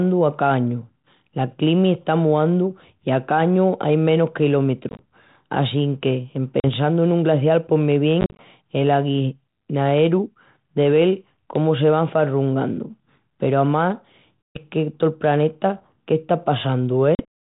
a ca añu. La climi está muandu i a ca añu ain menus kilometrus assinque en pensandu en un glacial pos me vien el aginaeru de vel cómu se van farrungandu, peru amás que es en tol praneta qu'está passandu, e?